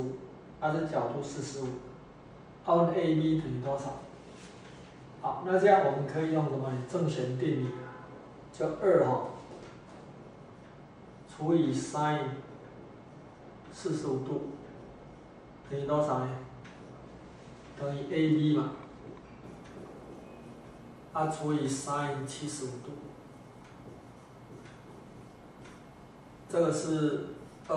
五，啊这角度四十五，问 AB 等于多少？好，那这样我们可以用什么正弦定理？叫二哈除以 s i n 四十五度等于多少呢？等于 AB 嘛，啊除以 s i n 七十五度，这个是